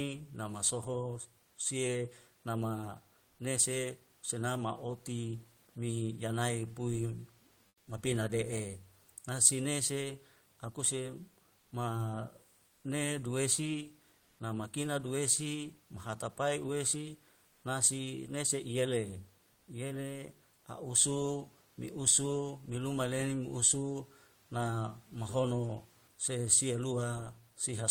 namasoho sie nama nese senama oti mi yanai puim mapena de'e nasine se aku seam ma ne duwesi namakina duwesi mahatapai uwesi nasi nese iyele iyele a'u sou me usou melumalenin uso na mahono seh sia luha sihas